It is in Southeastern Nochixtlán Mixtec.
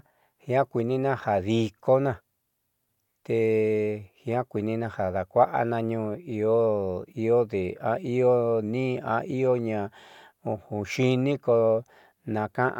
jiaa kuiininajadikona te jiaa kuiininaju daakua'ana tniuu io aioñaa xini na ka'aña